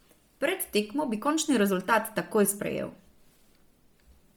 Pred tekmo bi končni rezultat takoj sprejel.